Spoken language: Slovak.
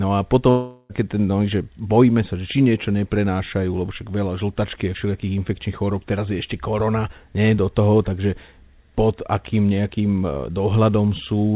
No a potom také ten, no, že bojíme sa, že či niečo neprenášajú, lebo však veľa žltačky a všelijakých infekčných chorób, teraz je ešte korona, nie do toho, takže pod akým nejakým e, dohľadom sú,